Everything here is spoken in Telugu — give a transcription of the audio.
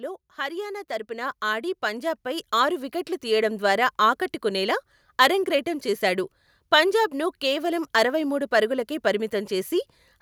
హర్యానా తరపున ఆడి పంజాబ్పై ఆరు వికెట్లు తీయడం ద్వారా ఆకట్టుకునేలా అరంగేట్రం చేశాడు, పంజాబ్ను కేవలం అరవై మూడు పరుగులకే పరిమితం చేసి,